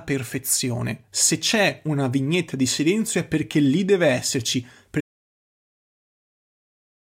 perfezione. Se c'è una vignetta di silenzio è perché lì deve esserci, perché